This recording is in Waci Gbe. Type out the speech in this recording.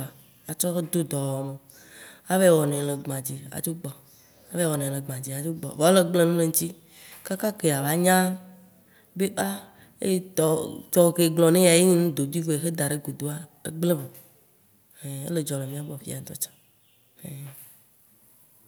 atsɔ de dɔwɔna me, ava yi wɔ nɛ le gbã dzi adzo gbɔ, ava yi wɔnɛ le gbã dzi adzo gbɔ vɔ ele gble nu le eŋuti. Kaka ke ava nya, be tɔwò ke egblɔ̃ ne yia ye nye nu dodoe vɔ ye tsɔ da ɖe godoa, egblĩ vɔ. Ein, ele dzɔ le mìagbɔ fiya ŋtɔ tsã